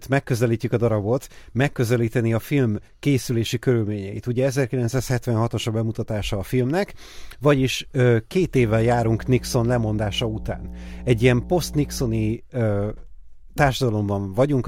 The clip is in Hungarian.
megközelítjük a darabot, megközelíteni a film készülési körülményeit. Ugye 1976-os a bemutatása a filmnek, vagyis ö, két évvel járunk Nixon lemondása után. Egy ilyen post-Nixoni társadalomban vagyunk